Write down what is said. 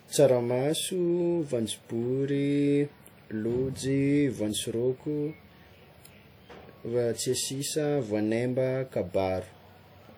Tsaramaso, voanjobory, lojy, voantsiroko, ah tsiasisa, voanemba, kabaro.